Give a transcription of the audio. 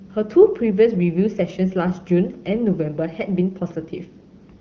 her two previous review sessions last June and November had been positive